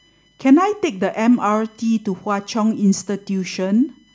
can I take the M R T to Hwa Chong Institution